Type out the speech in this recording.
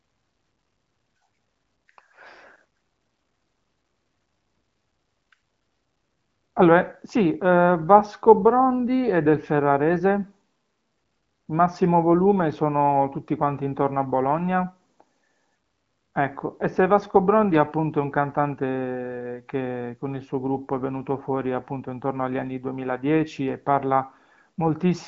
Allora, sì, eh, Vasco Brondi è del Ferrarese, Massimo Volume sono tutti quanti intorno a Bologna. Ecco, e se Vasco Brondi è appunto un cantante che con il suo gruppo è venuto fuori appunto intorno agli anni 2010 e parla moltissimo,